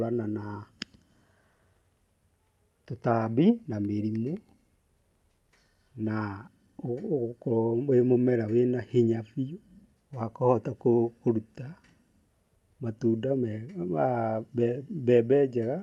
na tũtambi, na mĩrimũ, na ũgũkorwo wĩ mũmera wĩna hinya biũ, wa kũhota kũruta matunda mega, mbembe njega,